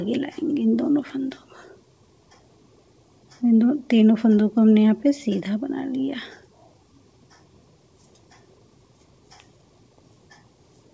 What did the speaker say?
लाएंगे इन दोनों फंदों को इन दो तीनों फंदों को हमने यहाँ पे सीधा बना लिया